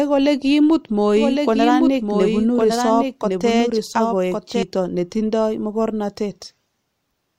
kole kimuut Moi ko neranik nebunuu resoop kotech akoek chito netindo mokornotet